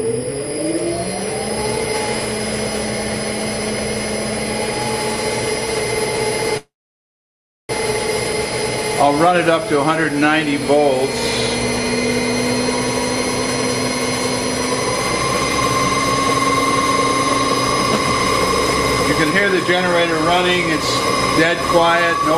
I'll run it up to 190 volts. hear the generator running. It's dead quiet, no